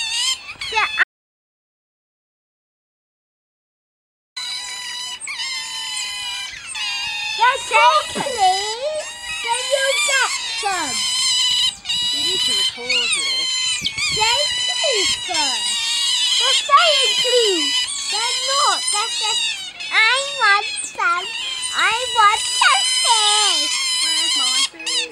They're They're shaking. Please, then you'll get some. need to record this. Say please first. They're saying please. They're not. They're just